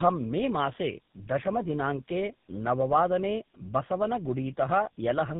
अहं मे मासे दशमदिनाङ्के नववादने बसवनगुडीतः यलहङ्कां